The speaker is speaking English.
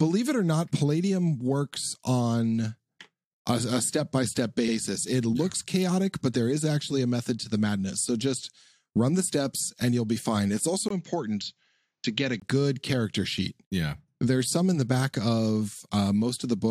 Believe it or not, Palladium works on a step by step basis. It looks chaotic, but there is actually a method to the madness. So just run the steps and you'll be fine. It's also important to get a good character sheet. Yeah. There's some in the back of uh, most of the